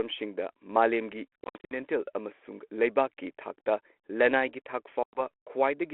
ꯊꯧꯔꯝꯁꯤꯡꯗ, ꯃꯥꯂꯦꯝꯒꯤ, ꯀꯟꯇꯤꯅꯦꯟꯇꯜ, ꯑꯃꯁꯨꯡ ꯂꯩꯕꯥꯛꯀꯤ ꯊꯥꯛꯇ, ꯂꯅꯥꯏꯒꯤ ꯊꯥꯛ ꯐꯥꯎꯕ ꯈ꯭ꯋꯥꯏꯗꯒꯤ